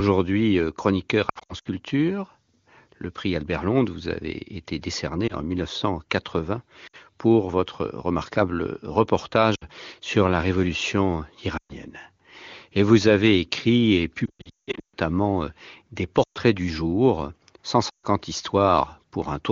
Aujourd'hui, chroniqueur à France Culture, le prix Albert londe vous avez été décerné en 1980 pour votre remarquable reportage sur la révolution iranienne. Et vous avez écrit et publié notamment euh, des portraits du jour, 150 histoires pour un tour